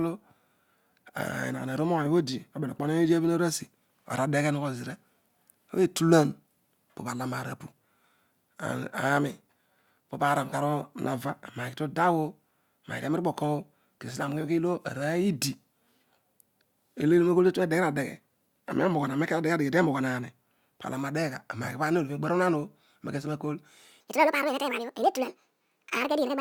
olo ehaan arosio obel okpo ony obho todi abhi a ruasii adeghe anogho zezira petulan pobho alan aar olo ani kaar hava anaghi tudau oh aen aghi terairi kpo ko oh kesi kesi olo ani ughi olo arooy eedi ulo ughol totuo deghe radeghe ani aroog hon eedi edeghe radeghe ani anog hon eedi edeghe radeghe ani anogho inani paar olo ana ina deghega opo aar olo ani holooro igbaiahua obho miha kia si panbho ghol etulan oolo paro bho eena heteny oobaghanio bho eena etulaan aar olo kadighi eaa ke